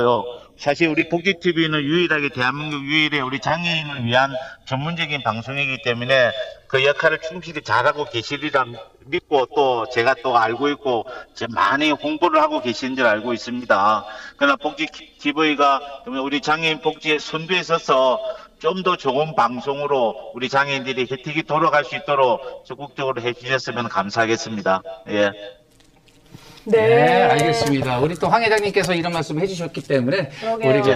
사실 우리 복지TV는 유일하게 대한민국 유일의 우리 장애인을 위한 전문적인 방송이기 때문에 그 역할을 충실히 잘하고 계시리라 믿고 또 제가 또 알고 있고 많이 홍보를 하고 계신 줄 알고 있습니다. 그러나 복지TV가 우리 장애인 복지에 선두에 있어서 좀 더 좋은 방송으로 우리 장애인들이 혜택이 돌아갈 수 있도록 적극적으로 해주셨으면 감사하겠습니다. 예. 네. 네. 알겠습니다. 우리 또 황 회장님께서 이런 말씀을 해주셨기 때문에 그러게요. 우리 그 네.